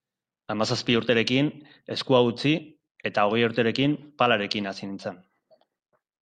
Hamazazpi urterekin eskua utzi eta hogei urterekin palarekin hasi nintzen.